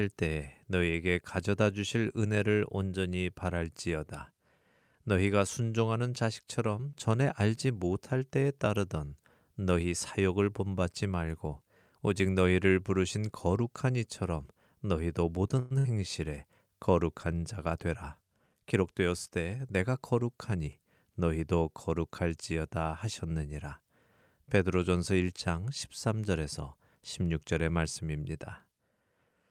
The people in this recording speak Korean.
때에 너희에게 가져다 주실 은혜를 온전히 바랄지어다. 너희가 순종하는 자식처럼 전에 알지 못할 때에 따르던 너희 사욕을 본받지 말고 오직 너희를 부르신 거룩한 이처럼 너희도 모든 행실에 거룩한 자가 되라. 기록되었을 때 내가 거룩하니 너희도 거룩할지어다 하셨느니라. 베드로전서 1장 13절에서 16절의 말씀입니다.